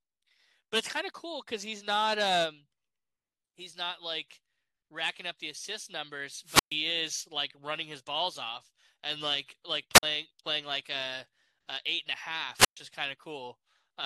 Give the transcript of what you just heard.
But it's kind of cool because he's not um he's not like racking up the assist numbers, he is like running his balls off and like like playing playing like a, a eight and a half, is kind of cool.